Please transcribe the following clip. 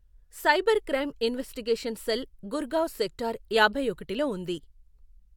Cyber crime investigation cell Gurgaon sector యాభై ఒకటిలో ఉంది.